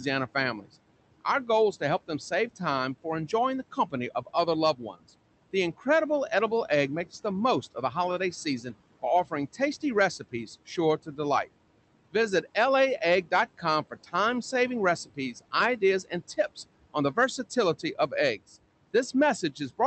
Louisiana families. Our goal is to help them save time for enjoying the company of other loved ones. The incredible edible egg makes the most of the holiday season by offering tasty recipes sure to delight. Visit laegg.com for time saving recipes, ideas, and tips on the versatility of eggs. This message is brought